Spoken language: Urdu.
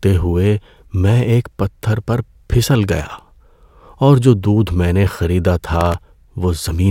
ہوئے، میں ایک پتھر پر پھسل گیا اور جو دودھ میں نے خریدا تھا وہ زمین